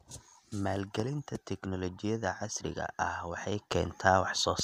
Maalgelinta tignoolajiyada casriga ah waxay keentaa wax soo